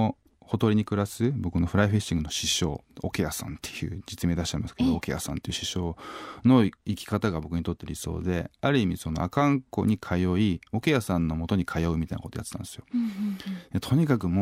のほとりに暮らす僕のフライフィッシングの師匠桶屋さんっていう実名出しちゃいますけど桶屋さんっていう師匠の生き方が僕にとって理想である意味その阿寒湖に通い桶屋さんのもとに通うみたいなことやってたんですよ。でとにかく